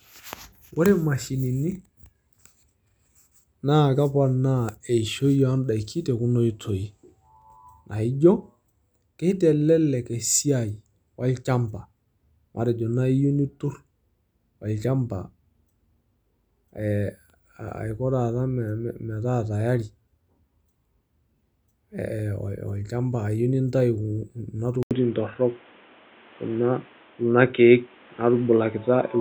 Ore imashinini naa keponaa eishoi oondaki te kuna oitoi, aaijo keitelelek esiaai olchamba matejo enaa iyieu nituur olchamba aiko taata metaa teyari olchamba ayeu niintayu kuna tokitin torok kunaa keek naatubulakita